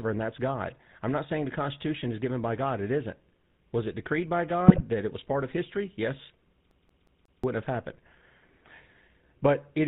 and that's God. I'm not saying the Constitution is given by God. It isn't. Was it decreed by God that it was part of history? Yes, wouldn't have happened. But it